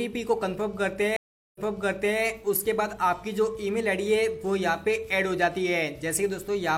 को कंफर्म करते हैं उसके बाद आपकी जो ईमेल आईडी है वो यहाँ पे ऐड हो जाती है जैसे कि दोस्तों यहाँ